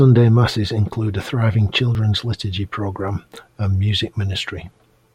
Sunday masses include a thriving children's liturgy program and music ministry.